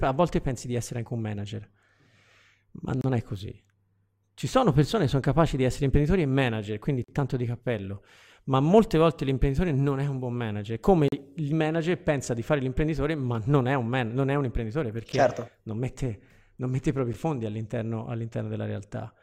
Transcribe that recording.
a volte pensi di essere anche un manager, ma non è così. Ci sono persone che sono capaci di essere imprenditori e manager, quindi tanto di cappello, ma molte volte l'imprenditore non è un buon manager, come il manager pensa di fare l'imprenditore, ma non è un, man- non è un imprenditore perché certo. non mette non mette i propri fondi all'interno, all'interno della realtà.